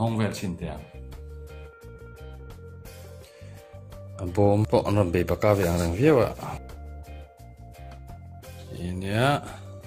ห้องเวลชินเตียง bom po anram be baka ang angrang viewa inya